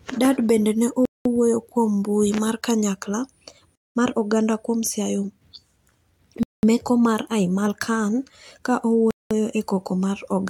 Dad bende ne owuoyo kuom mbui mar kanyakla mar oganda kuom siayo meko mar Aimal Khan ,ka owuoyo ekoko mar